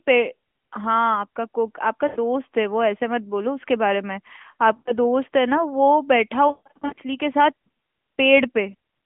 पे हाँ आपका कुक आपका दोस्त है वो ऐसे मत बोलो उसके बारे में आपका दोस्त है ना वो बैठा हुआ है मछली के साथ पेड़ पे